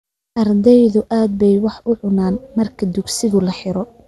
Ardaydu aad bay wax u cunaan marka dugsigu laa xiro